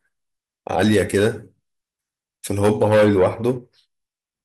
عاليه كده في الهوب هاي لوحده